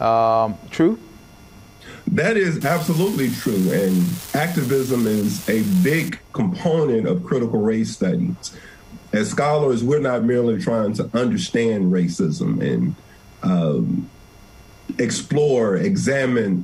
Um, true? That is absolutely true. And activism is a big component of critical race studies. As scholars, we're not merely trying to understand racism and um, explore, examine